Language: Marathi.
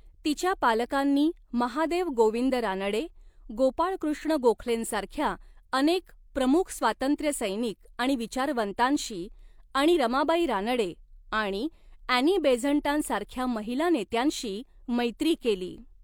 तिच्या पालकांनी महादेव गोविंद रानडे, गोपाळ कृष्ण गोखलेंसारख्या अनेक प्रमुख स्वातंत्र्यसैनिक आणि विचारवंतांशी आणि रमाबाई रानडे आणि ॲनी बेझंटांसारख्या महिला नेत्यांशी मैत्री केली.